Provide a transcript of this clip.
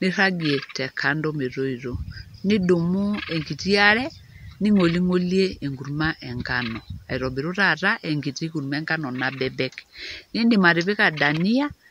niragie te kando metoito. Nidumu enkiti are ning'oling'olie enkurma eng'ano aitobiru taata enkiti kurma eng'ano nabebek. Iindim atipika dania